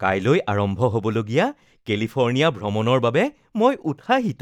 কাইলৈ আৰম্ভ হ'বলগীয়া কেলিফৰ্ণিয়া ভ্ৰমণৰ বাবে মই উৎসাহিত